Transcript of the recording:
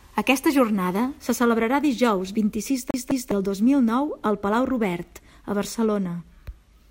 Aquesta Jornada se celebrarà dijous vint-i-sis del dos mil nou al Palau Robert, a Barcelona.